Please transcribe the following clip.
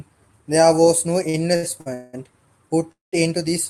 there was no investment put into this